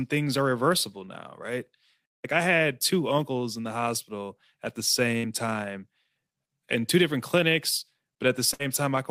things are reversible now, right? Like I had two uncles in the hospital at the same time in two different clinics, but at the same time I could